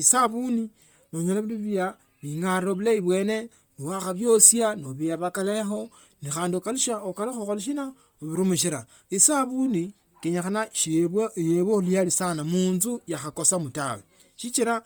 bulayi bwene wakhabosia no obakala yao na khandi ukalusia khandi okhola sina uburumishila. Esabuni kenyekhara iyebwe hayali sana munzu mkhakhosa tawe sichila